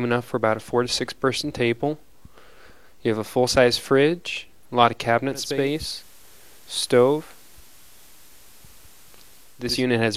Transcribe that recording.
enough for about a four to six person table. You have a full-size fridge, a lot of cabinet space, stove. This unit has